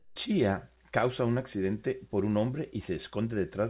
Chae-ah causa un accidente por un hombre y se esconde detrás